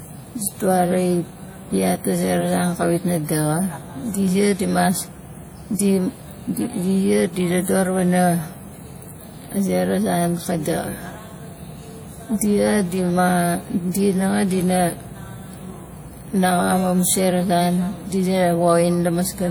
ditwarai piat a zera zan kawit na daxa di ziar dimas dim- di- di ziar di dodor wana a zera zan ka daxa dia dima di hanga dina haxam amu sera zan di ha woxin la maskana